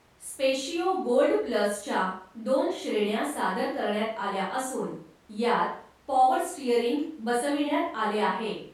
स्पेशियो gold प्लसच्या दोन श्रेण्या सादर करण्यात आल्या असून, यात पॉवर स्टिअरिंग बसविण्यात आले आहे.